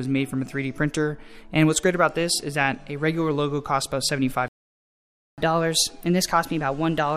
was made from a 3D printer. And what's great about this is that a regular logo costs about $75, and this cost me about $1